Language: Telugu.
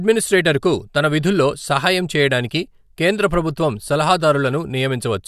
అడ్మినిస్ట్రేటర్కు తన విధుల్లో సహాయం చేయడానికి కేంద్ర ప్రభుత్వం సలహాదారులను నియమించవచ్చు.